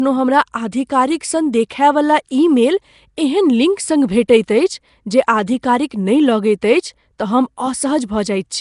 हमरा आधिकारिक सन देखाइवला ईमेल एहन लिङ्क सङ्ग भेटैत अछि जे आधिकारिक नहि लगैत अछि तँ हम असहज भऽ जाइत